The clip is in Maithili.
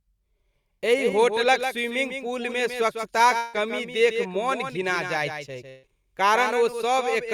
एहि होटलक स्विमिंग पूलमे स्वच्छताक कमी देखि मन घिना जाइत छैक कारण ओ सब